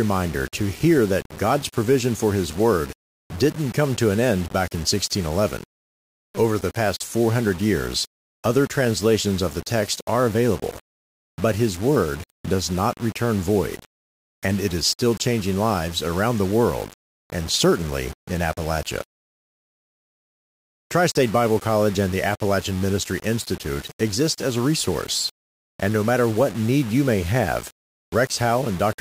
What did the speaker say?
reminder to hear that God's provision for His Word didn't come to an end back in 1611. Over the past 400 years, other translations of the text are available, but His Word does not return void, and it is still changing lives around the world, and certainly in Appalachia. Tri State Bible College and the Appalachian Ministry Institute exist as a resource, and no matter what need you may have, Rex Howe and Dr.